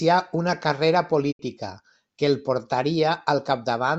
una carrera política que el portaria al capdavant